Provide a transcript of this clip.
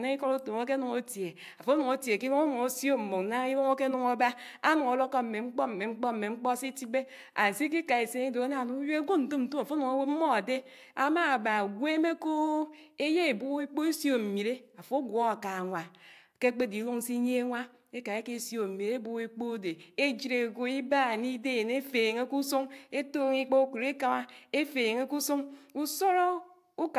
náñá ìkód ùtòm ákénuñ átié, áfònuñ átié k’íruñ ánuñ ásiò mbuk náñá ìruñ ákénañ áhá, ánuñ árókó mmé mkpó sìtìbé, ánsìkì ká éssiénìdud ánánuñ ìwìb ágwò ntomtom áfònuñ áwò mmódé. Ámàmá ùgwémé kòòòò, éyá ébub ékpò ésiò mmirè ébub ékpòdé ésiré ágwò ìbán ìdén éféñé k’ùsuñ, étòñò ìkpáùkòd ékámá. Éféñé k’usuñ. ùsóró